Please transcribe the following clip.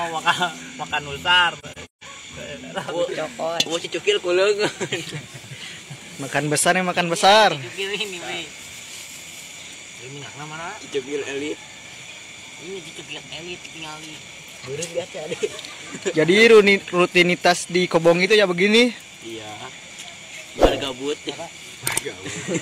makan makan besar bu cokot bu cicukil kulung makan besar nih ya, makan besar cicukil ini ini minyak nama elit ini cicipil elit tinggal di burung biasa deh jadi rutinitas di kobong itu ya begini iya but ya bergabut nanti